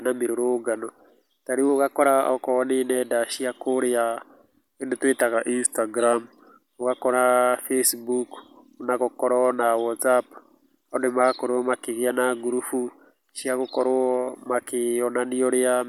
na mĩrũrũngano, tarĩu ũgakora oko nĩ nenda cia kũrĩa kũndũ twĩtaga Instagram, ũgakora Facebook nagũkorwo na Whatsapp andu nĩ marakorwo makĩgĩa na ngurubu cia gũkorwo makĩonania ũrĩa